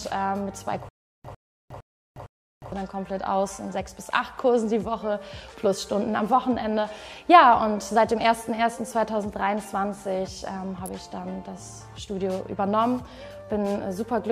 ähm, mit zwei Kursen dann komplett aus in sechs bis acht Kursen die Woche plus Stunden am Wochenende. Ja, und seit dem 01.01.2023 habe ich dann das Studio übernommen bin super